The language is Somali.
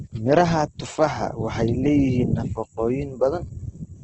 Midhaha tufaax waxay leeyihiin nafaqooyin badan.